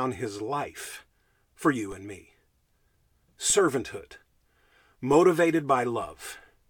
down his life for you and me. Servanthood, motivated by love.